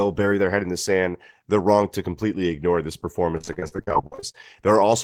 bury their head in the sand. They're wrong to completely ignore this performance against the Cowboys. There are also